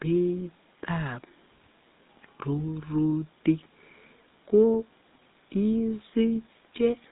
beitab rurutik ko isiche